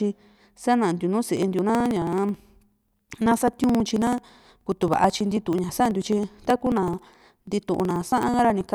sanantiu nu sée ntiu naña na satiuntyi na kutuva tyi ntituña santiu tyi takuna ntituna saan kara nika